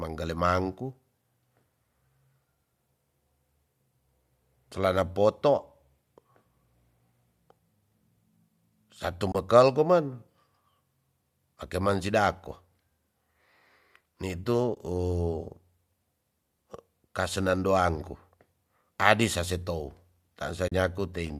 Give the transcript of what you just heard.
manggale mangku celana poto satu mekel koman akeman sidako nitu u kasenando angku adi sa setow tansa nyaku teintu